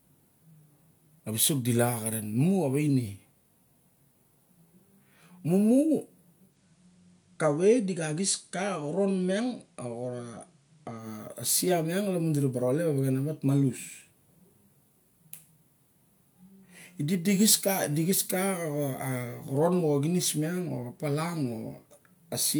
a visok di laxa xa ren, mu a vaine? Mumukawei di ka xis ka xa xoron miang. A xorasia miang dira ba ralep a vexenawat malus. Di di xis ka di xoron moxa xinis miang a xoropalang, a